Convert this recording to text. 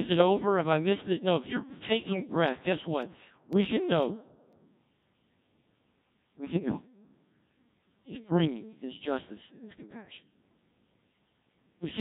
it over? Have I missed it? No, if you're taking breath, guess what? We can know. We can know. He's bringing his justice and his compassion. We see